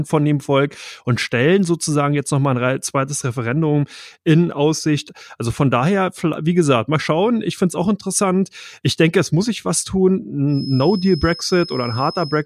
von dem Volk und stellen sozusagen jetzt nochmal ein zweites Referendum in Aussicht. Also von daher, wie gesagt, mal schauen. Ich finde es auch interessant. Ich denke, es muss sich was tun. Ein No-Deal-Brexit oder ein harter